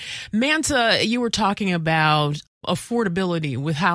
Mansa, you were talking about affordability with